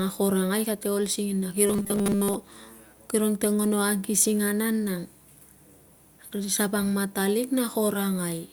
a korangai kate ol singina. Kilong a te ngono, kilong te ngono angkisinganan nang, ri savangmatalik na korangai